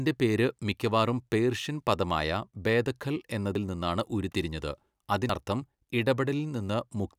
പേര് മിക്കവാറും പേർഷ്യൻ പദമായ ബേദഖൽ എന്നതിൽ നിന്നാണ് ഉരുത്തിരിഞ്ഞത്, അതിനർത്ഥം ഇടപെടലിൽ നിന്ന്